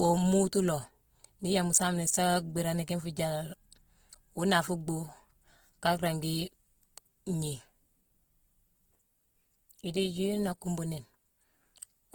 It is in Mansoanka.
woo mmuutu loo, nii yémma saame ni saa bhiirani ghine fuu jaalama, wuna afu buu, ka ringi ngnii. Idiiji yuna akumbu ni,